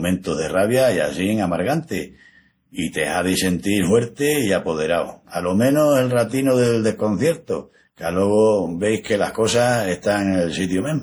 momentus de ravia i assín amargantis, i te hazi sentil huerti i apoderau, alo menus el ratinu del desconciertu, qu'alogu veis que las cosas están en el sitiu